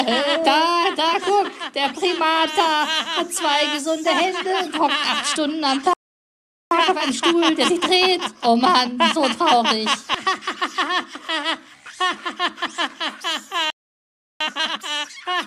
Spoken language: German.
da, da, guck, der Primata hat zwei gesunde Hände und hockt acht Stunden am Tag auf einem Stuhl, der sich dreht. Oh Mann, so traurig.